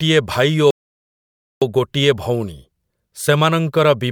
ଭାଇ ଓ ଗୋଟିଏ ଭଉଣୀ । ସେମାନଙ୍କର